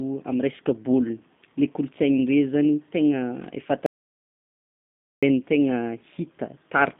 amy resaka bôla, le kolontsaindreo zany tegna zay ny hitam-paritra